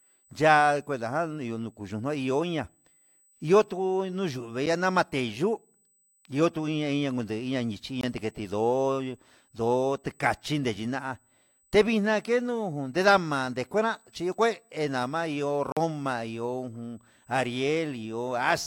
ya'á kuendaya yuku yuña nioña iho tu nuu yuve ndama teyo'o tu iho tu yo inia ndechiña yini tindo ndo ticachi ndiniña tevix kenuu ujun ndama neguera chí kué nama iho roma iho jun, ariel iho hace